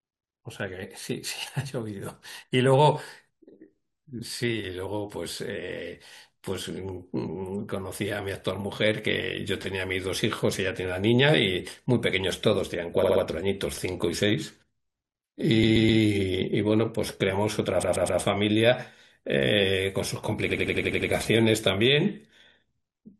o sea que sí, sí, ha llovido. Y luego... Sí, y luego pues, eh, pues mm, mm, conocí a mi actual mujer, que yo tenía mis dos hijos, ella tiene una niña y muy pequeños todos, tenían cuatro añitos, cinco y seis. Y, y bueno, pues creamos otra familia eh, con sus complicaciones también,